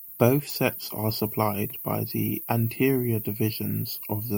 Both sets are supplied by the anterior divisions of the